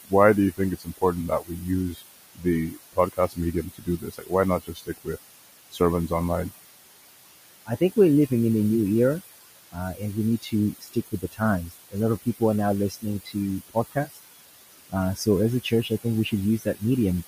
why do you think it's important that we use the podcast medium to do this? Like, why not just stick with sermons online? I think we're living in a new era uh, and we need to stick with the times. A lot of people are now listening to podcasts. Uh, so, as a church, I think we should use that medium